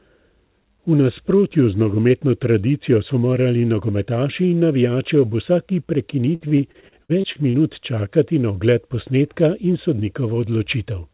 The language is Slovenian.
V nasprotju z nogometno tradicijo so morali nogometaši in navijači ob vsaki prekinitvi več minut čakati na ogled posnetka in sodnikovo odločitev.